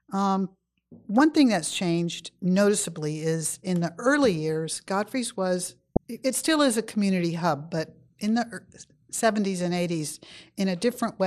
Um, one thing that's changed noticeably is in the early years, Godfrey's was, it still is a community hub, but in the 70s and 80s, in a different